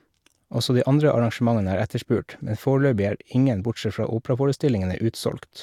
Også de andre arrangementene er etterspurt, men foreløpig er ingen bortsett fra operaforestillingene utsolgt.